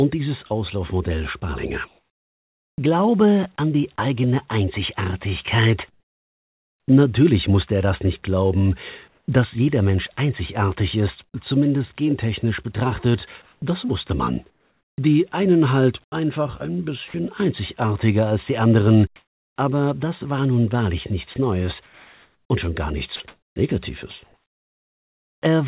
und dieses Auslaufmodell Sparlinger. Glaube an die eigene Einzigartigkeit. Natürlich musste er das nicht glauben, dass jeder Mensch einzigartig ist, zumindest gentechnisch betrachtet, das wusste man. Die einen halt einfach ein bisschen einzigartiger als die anderen, aber das war nun wahrlich nichts Neues und schon gar nichts Negatives.